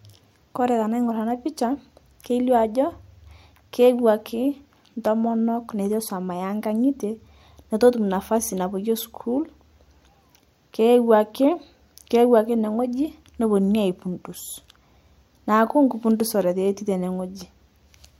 Kore tanaing'or ana picha kelio ajo keewaki ntomonok netu eisoma eenkang'ite, netu eitum nafasi napoiyie skul, keewaki, keewaki eneng'oji neponuni aipudus, naaku kupudusore taa etii tene ng'oji.